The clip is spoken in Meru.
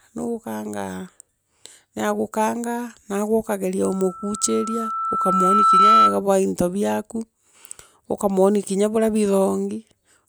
nuukukangaa niagukangoa nawe ukageria umukuchinoi, ukamworira kinya wega bwa into braku, utamwania linya urea bothongi,